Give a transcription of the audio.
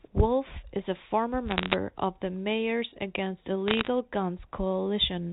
Wolf is a former member of the Mayors Against Illegal Guns Coalition.